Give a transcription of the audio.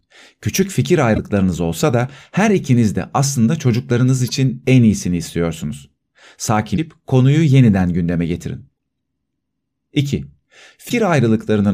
Küçük fikir ayrılıklarınız olsa da her ikiniz de aslında çocuklarınız için en iyisini istiyorsunuz. Sakinleşip konuyu yeniden gündeme getirin. 2. Fikir ayrılıklarının